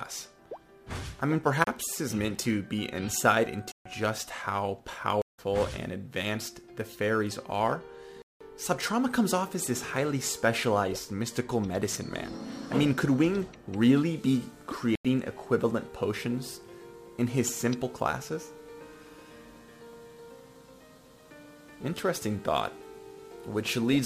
I mean, perhaps this is meant to be insight into just how powerful and advanced the fairies are, Sabitrama comes off as this highly specialized mystical medicine man. I mean, could Wing really be creating equivalent potions in his simple classes? Interesting thought, which leads